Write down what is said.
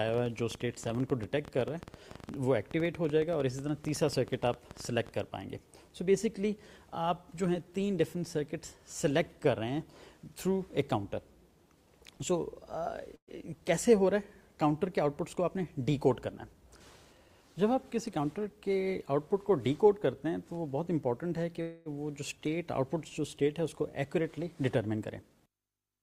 हुआ है जो स्टेट सेवन को डिटेक्ट कर रहा है वो एक्टिवेट हो जाएगा और इसी तरह तीसरा सर्किट आप सेलेक्ट कर पाएंगे सो so बेसिकली आप जो है तीन डिफरेंट सर्किट सेलेक्ट कर रहे हैं थ्रू ए काउंटर सो कैसे हो रहा है काउंटर के आउटपुट्स को आपने डी करना है जब आप किसी काउंटर के आउटपुट को डी करते हैं तो वो बहुत इंपॉर्टेंट है कि वो जो स्टेट आउटपुट जो स्टेट है उसको एक्यूरेटली डिटरमिन करें